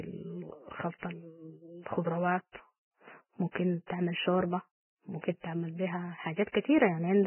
خلط الخضروات ممكن تعمل شوربة ممكن تعمل بيها حاجات كتيرة يعني